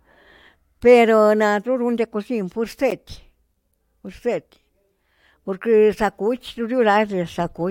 pero na chonon de kosin pursetz- purset porque za koc̱h cholalleꞌ za koc̱h,